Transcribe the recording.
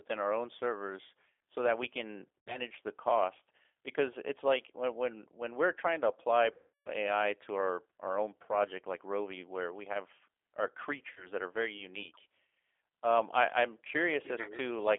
within our own servers so that we can manage the cost because it's like when, when when we're trying to apply AI to our our own project like Rovi where we have are creatures that are very unique. Um, I, am curious as mm-hmm. to like